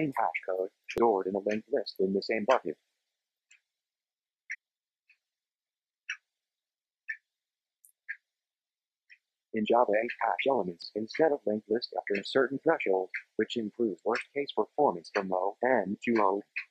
hash code, stored in a linked list in the same bucket. In Java 8, hash elements instead of linked lists after a certain threshold, which improves worst-case performance from O n to O